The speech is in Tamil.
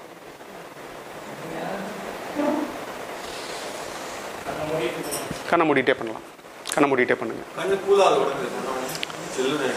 கண்ணை மூடிட்டே பண்ணலாம் கண்ணை மூடிட்டே பண்ணுங்கள்